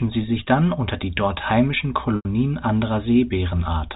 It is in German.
sie sich dann unter die dort heimischen Kolonien anderer Seebären-Arten.